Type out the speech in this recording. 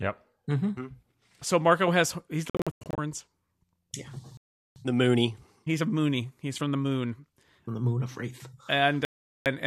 Yep. Mm-hmm. mm-hmm. So Marco has he's the one with the horns. Yeah. The Moony. He's a Moony. He's from the moon from the moon of Wreath. And and